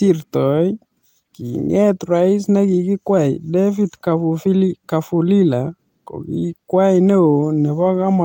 nekosirtoi kinget rais nekikikwei David kafulila kokikwei neo nebo